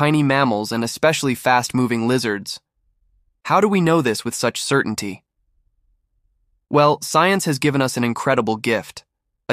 tiny mammals, and especially fast moving lizards. How do we know this with such certainty? Well, science has given us an incredible gift a